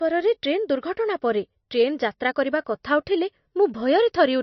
Train ଦୁର୍ଘଟଣା ପରେ, train ଯାତ୍ରା କରିବା କଥା ଉଠିଲେ ମୁଁ ଭୟରେ ଥରିଉଠେ।